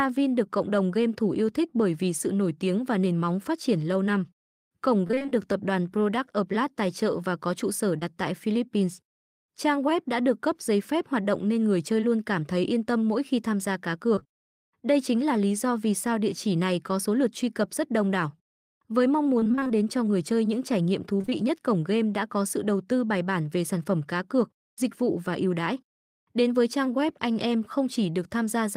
Vin được cộng đồng game thủ yêu thích bởi vì sự nổi tiếng và nền móng phát triển lâu năm. Cổng game được tập đoàn Product Aplat tài trợ và có trụ sở đặt tại Philippines. Trang web đã được cấp giấy phép hoạt động nên người chơi luôn cảm thấy yên tâm mỗi khi tham gia cá cược. Đây chính là lý do vì sao địa chỉ này có số lượt truy cập rất đông đảo. Với mong muốn mang đến cho người chơi những trải nghiệm thú vị nhất, cổng game đã có sự đầu tư bài bản về sản phẩm cá cược, dịch vụ và ưu đãi. Đến với trang web anh em không chỉ được tham gia